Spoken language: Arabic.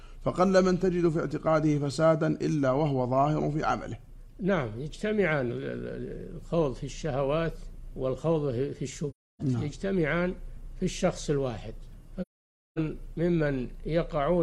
فقل من تجد في اعتقاده فسادا الا وهو ظاهر في عمله. نعم يجتمعان الخوض في الشهوات والخوض في الشبهات نعم. يجتمعان في الشخص الواحد فكثيرا ممن يقعون